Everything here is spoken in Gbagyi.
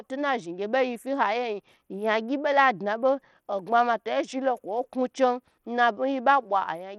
tu na zhi gye bo yifi hayi yegin yan gyi bo la dna ba ogbmaato zhilo